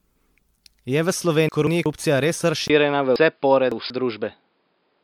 Je v Sloveniji korupcija res razširjena v vse pore družbe?